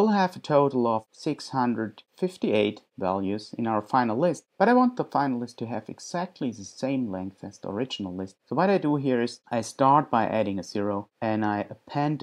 have a total of 658 values in our final list, but I want the final list to have exactly the same length as the original list. So what I do here is I start by adding a zero and I append